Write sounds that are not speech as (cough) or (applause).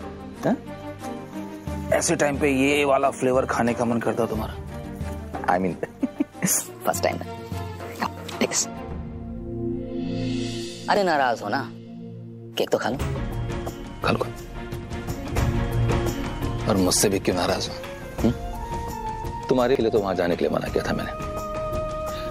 है? ऐसे टाइम पे ये वाला फ्लेवर खाने का मन करता तुम्हारा I mean, (laughs) first time. Come take this. अरे नाराज हो ना केक तो खा लो खा लो और मुझसे भी क्यों नाराज हो हम्म? तुम्हारी के लिए तो वहां जाने के लिए मना किया था मैंने